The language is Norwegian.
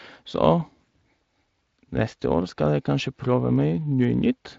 Så neste år skal jeg kanskje prøve meg noe nytt.